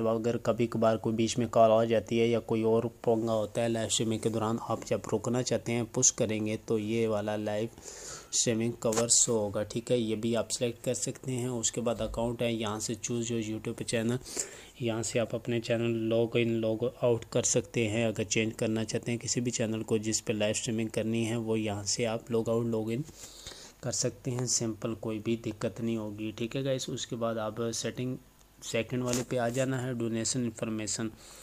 मतलब अगर कभी कभार कोई बीच में कॉल आ जाती है या कोई और पोंगा होता है लाइव स्ट्रीमिंग के दौरान आप जब रुकना चाहते हैं पुश करेंगे तो ये वाला लाइव स्ट्रीमिंग कवर शो होगा ठीक है ये भी आप सेलेक्ट कर सकते हैं उसके बाद अकाउंट है यहाँ से चूज़ योर यूट्यूब चैनल यहाँ से आप अपने channel log in log out कर सकते हैं अगर चेंज करना चाहते हैं किसी भी चैनल को जिस पर लाइव स्ट्रीमिंग करनी है वो यहाँ से आप लॉग आउट लॉग इन कर सकते हैं सिंपल कोई भी दिक्कत नहीं होगी ठीक है गाइस उसके बाद आप सेटिंग सेकंड वाले पे आ जाना है डोनेशन इन्फॉर्मेशन